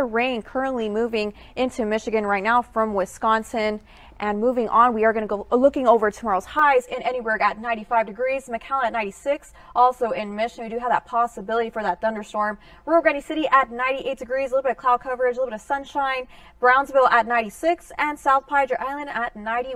of rain currently moving into Michigan right now from Wisconsin. And moving on, we are going to go looking over tomorrow's highs in Edinburg at 95 degrees, McAllen at 96. Also in Mission, we do have that possibility for that thunderstorm. Rio Grande City at 98 degrees, a little bit of cloud coverage, a little bit of sunshine. Brownsville at 96 and South Padre Island at 91